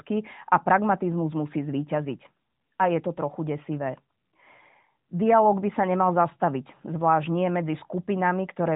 a pragmatizmus musí zvíťaziť. A je to trochu desivé. Dialóg by sa nemal zastaviť, zvlášť nie medzi skupinami, ktoré